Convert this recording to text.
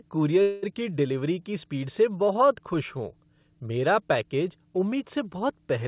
Courier की delivery की speed से बहुत खुश हूँ। मेरा पैकेज उम्मीद से बहुत पहले